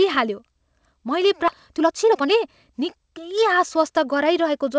गरिहाल्यो, मैले त्यो लचिलोपनले निकै आश्वस्त गराइरहेको